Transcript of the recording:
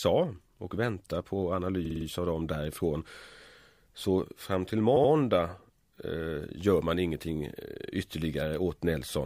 och väntar på analys av dem därifrån. Så fram till måndag eh, gör man ingenting eh, ytterligare åt Nelson.